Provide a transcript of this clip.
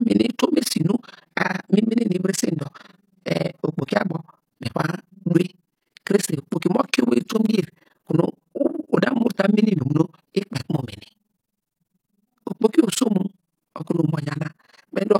mene utum esi nu mi mene mu viresen dor okpoki abo miva kpeke, okpoki mo kie owei utum dier okunu udam ta mene inum nu ikpe okunu mu mene okpoki yor osom o okunu owei mo yana kpein dor